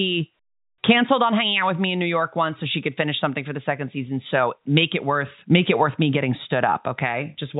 She canceled on hanging out with me in New York once so she could finish something for the second season. So make it worth make it worth me getting stood up. Okay, just